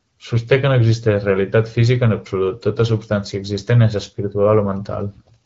Sosté que no existeix realitat física en absolut, tota substància existent és espiritual o mental.